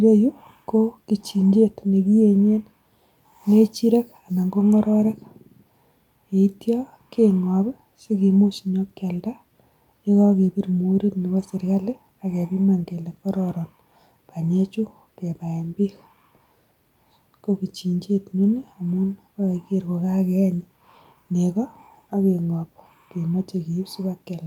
Kokichichet nekienyeee kechiryet anan kongororek kichichet yutok akotagu